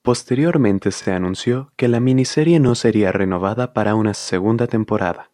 Posteriormente se anunció que la miniserie no sería renovada para una segunda temporada.